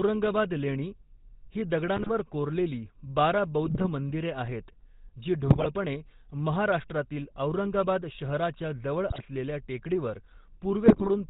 औरंगाबाद लेणी ही दगडांवर कोरलेली बारा बौद्ध मंदिरे आहेत, जी ढोबळपणे महाराष्ट्रातील औरंगाबाद शहराच्या जवळ असलेल्या टेकडीवर पूर्वेकडून